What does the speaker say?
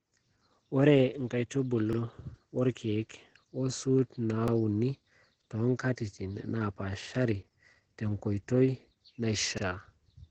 Ore nkaitubulu, orkiek, o suut nauni too nkatitin naapashari tenkoitoi naishiaa t